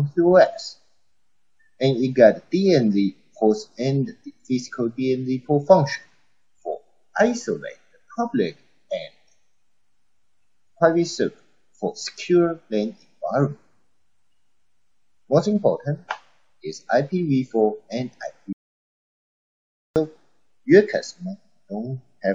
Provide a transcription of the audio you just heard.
QoS. And it got DMZ host and physical DMZ pool function for isolate the public and private server for secure LAN environment. Most important is IPv4 and IPv6 so your customer don't have